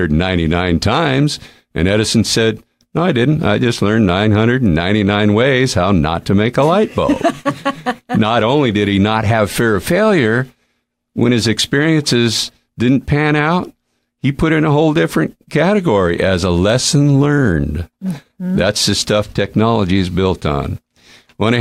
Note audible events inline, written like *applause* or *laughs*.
999 times. And Edison said, No, I didn't. I just learned 999 ways how not to make a light bulb. *laughs* not only did he not have fear of failure, when his experiences didn't pan out, he put in a whole different category as a lesson learned. Mm-hmm. That's the stuff technology is built on. One of